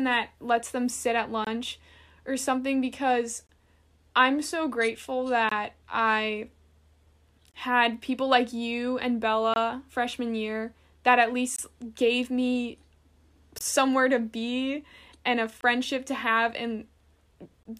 that lets them sit at lunch or something. Because I'm so grateful that I had people like you and Bella freshman year that at least gave me somewhere to be and a friendship to have and